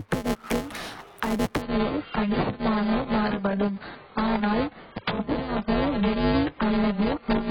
இருப்பிடத்தின் அடிப்படையில் கணிசமாக மாறுபடும், ஆனால் பொதுவாக, டெல்லி அல்லது மும்பை